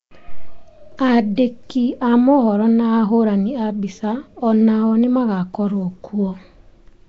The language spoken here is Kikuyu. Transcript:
Aandĩki a mohoro na ahũrani a mbica o nao nĩ magakorũo kuo.